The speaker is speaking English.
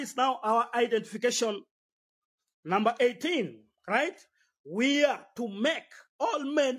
is now our identification number 18, right? We are to make all men